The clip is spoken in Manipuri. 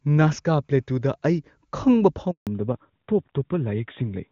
ꯅꯥꯖꯀꯥ ꯄ꯭ꯂꯦꯇꯨꯗ ꯑꯩ ꯈꯪꯕꯐꯥꯎ ꯉꯝꯗꯕ ꯇꯣꯞ-ꯇꯣꯞꯄ ꯂꯥꯏꯌꯦꯛꯁꯤꯡ ꯂꯩ꯫